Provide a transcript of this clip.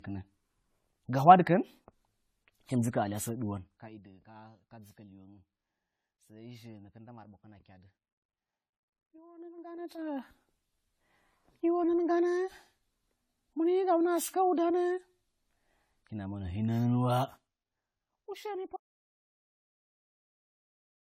gəhwəɗɨ kɨn hɨnɗɨn kə əlyə ɗɨwon kə ɗzɨkə kə ɗzɨkə lɨwongon, ɨzhəənɨkɨn nɗə mərɨɓokən. shəɗɨ, ɨwonɨn gomə tə ɨwonɨn gənə, hɨkɨnə monə hɨnə nɨn wə ushenɨ